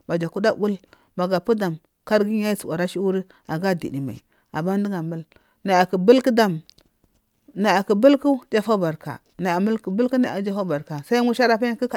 maja kura awul magu ufu dam ja ayi tsuwa ara studur aga didi mai naya ku bulk u dam iju afubaka naya kubul naya bul iju afubarkar sai ngushari